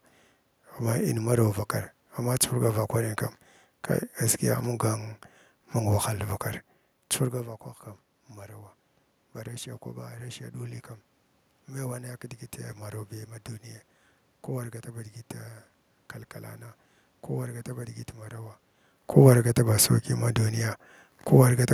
ma in maraw vakar amma chuhurga vakwanin kam ka kai gaskiya munga mung wahal vakar, chuhurga vakwana kam mung manar ba rashiya kwaɓ rashiya duli mai wana’a kidigiti manarbiya kidigiti marawbi ma duniyin, ko war gata badigiti maraw kowar guta ba sanki ma duniyag kowar guthba